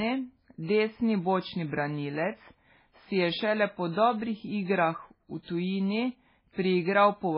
desni bočni branilec si je šele po dobrih igrah v tujini priigral